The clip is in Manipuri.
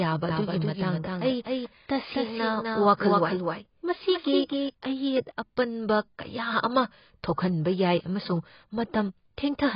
ꯌꯥꯕ ꯑꯗꯨꯒꯤ ꯃꯇꯥꯡꯗ ꯑꯩ ꯇꯁꯦꯡꯅ ꯋꯥꯈꯜ ꯋꯥꯏ, ꯃꯁꯤꯅ ꯑꯌꯦꯠ ꯑꯄꯟꯕ ꯀꯌꯥ ꯑꯃ ꯊꯣꯛꯍꯟꯕ ꯌꯥꯏ ꯑꯃꯁꯨꯡ ꯃꯇꯝ ꯊꯦꯡꯊꯍꯟꯕ